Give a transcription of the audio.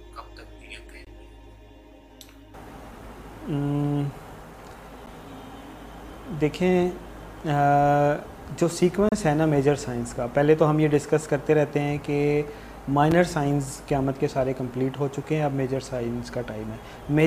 कब तक दुनिया कह हम्म, देखें जो सीक्वेंस है ना मेजर साइंस का पहले तो हम ये डिस्कस करते रहते हैं कि माइनर साइंस क़्यामत के सारे कंप्लीट हो चुके हैं अब मेजर साइंस का टाइम है